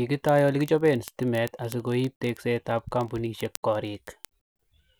Kigitoi olekichopen stimeet asikoip tekseet ap kampunisheek koriik